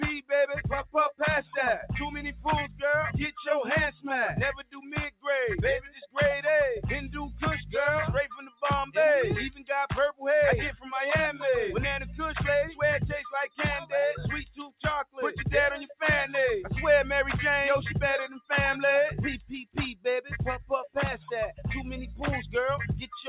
baby, puff puff past that. Too many pools, girl, get your hands smashed. Never do mid grade, baby, just grade A. Hindu Kush, girl, straight from the Bombay. Even got purple haze, I get from Miami. Banana Kush, lady, swear it tastes like candy. Sweet tooth chocolate, put your dad on your fan eh? I swear, Mary Jane, yo, she better than family. PPP baby. Puff, puff, past that. Too many pools, girl. Get